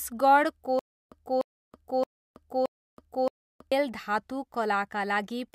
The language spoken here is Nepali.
छत्तिसगढ 'कोसा बेल धातु कलाका लागि